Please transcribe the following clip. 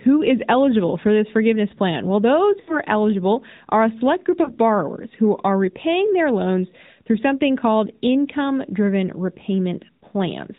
who is eligible for this forgiveness plan? Well, those are eligible are a select group of borrowers who are repaying their loans through something called income driven repayment plans.